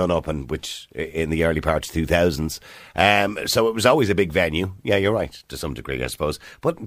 done up, and which in the early part of 2000s. Um, so it was always a big venue. Yeah, you're right to some degree, I suppose. But